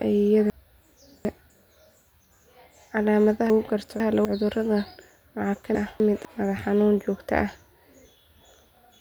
ayeeyada calaamadaha lagu garto cuduradan waxaa ka mid ah madax xanuun joogto ah